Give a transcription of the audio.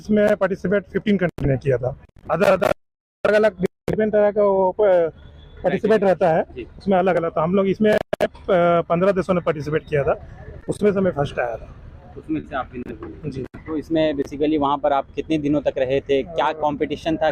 में participate fifteen country ने किया था अदर अदर अलग अलग डिफरेंट तरह का वो पार्टिसिपेट रहता है उसमें अलग अलग था हम लोग इसमें पंद्रह देशों ने पार्टिसिपेट किया था उसमें से मैं फर्स्ट आया था उसमें से आप विनर हुए जी तो इसमें बेसिकली वहाँ पर आप कितने दिनों तक रहे थे क्या कंपटीशन था